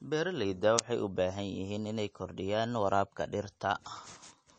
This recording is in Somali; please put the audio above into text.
Beeralayda waxay u baahan yihiin inay kordhiyaan waraabka dhirta.